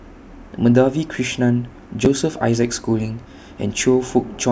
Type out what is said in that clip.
Madhavi Krishnan Joseph Isaac Schooling and Choe Fook